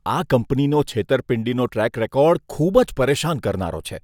આ કંપનીનો છેતરપિંડીનો ટ્રેક રેકોર્ડ ખૂબ જ પરેશાન કરનારો છે.